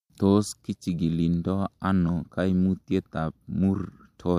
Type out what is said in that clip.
Tos kichikildo ono koimutietab Muir Torre